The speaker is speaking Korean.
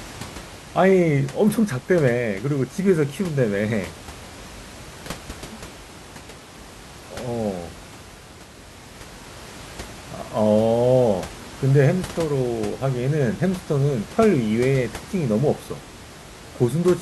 아니, 엄청 작다며. 그리고 집에서 키운다며. 어, 아, 어. 근데 햄스터로 하기에는 햄스터는 털 이외에 특징이 너무 없어. 고슴도치는